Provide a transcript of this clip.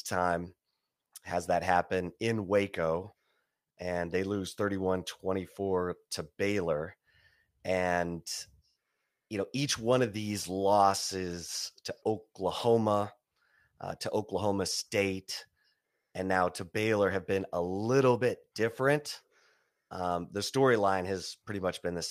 time has that happen in Waco, and they lose 31 24 to Baylor. And, you know, each one of these losses to Oklahoma, uh, to Oklahoma State, and now to Baylor have been a little bit different. Um, the storyline has pretty much been the